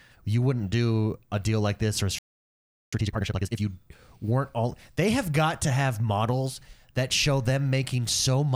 you wouldn't do a deal like this or a strategic partnership like this if you weren't all they have got to have models that show them making so